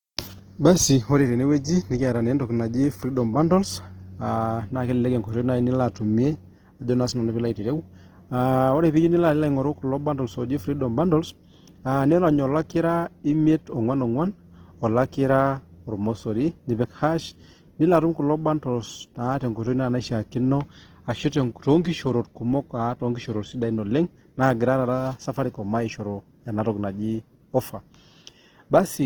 basi ore tene wueji nekiata naa entoki naji freedom bundles, aa naake elelek enkoitoi nai nilo atumie ajo naa sinanu piilo aitireu. Aa ore piiyiu nilo alo aing'oru kulo bundles ooji freedom bundles, aa niirony olakira imiet-ong'uan-ong'uan, olakira ormosori nipik hash nilo atum kulo bundles naa tenkoitoi naishaakino ashu te too nkishoorot kumok aa too nkishoorot sidain oleng' naagira taata safaricom aishoru ena toki naji offer. Basi